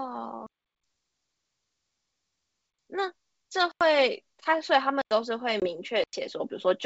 那这会，他所以他们都是会明确写说，比如说就